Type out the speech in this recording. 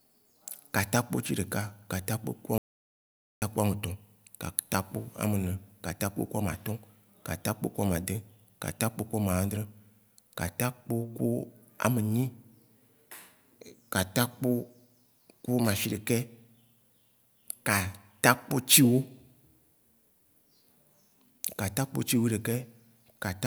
Katakpo dze ɖeka, katakpo ku katakpo ametɔ, katakpo ame ne, katakpo ku amatɔ̃, katakpo ku amadẽ, katakpo ku amãdrẽ, katakpo ku amenyi, katakpo ku mashiɖeke, katakpo tsi wó, katakpo tsi woɖeke, katakpo